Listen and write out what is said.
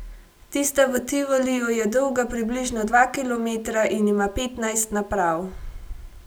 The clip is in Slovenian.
Tista v Tivoliju je dolga približno dva kilometra in ima petnajst naprav.